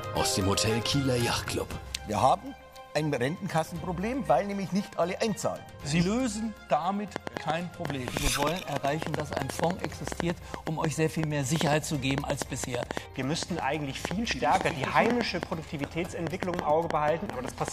aus dem Hotel Kieler Yachtclub. Wir haben ein Rentenkassenproblem, weil nämlich nicht alle einzahlen. Sie lösen damit kein Problem. Wir wollen erreichen, dass ein Fonds existiert, um euch sehr viel mehr Sicherheit zu geben als bisher. Wir müssten eigentlich viel stärker die heimische Produktivitätsentwicklung im Auge behalten, aber das